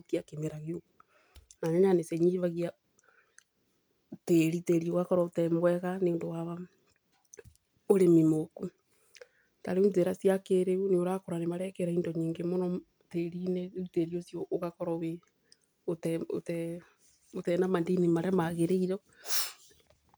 kĩmera gĩũku, na nyanya nĩcinyihagia tĩri, tĩri ũgakorwo ũtemwega nĩũndũ waũrĩmi mũku, tarĩũ njĩra cia kĩrĩũ, nĩũrakora nĩmarekĩra indo nyingĩ mũno tĩrinĩ, tĩri ũcio ũgakora ũtena madini marĩa magĩrĩirwo.